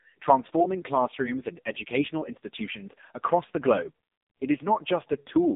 transforming classrooms and educational institutions across the globe. It is not just a tool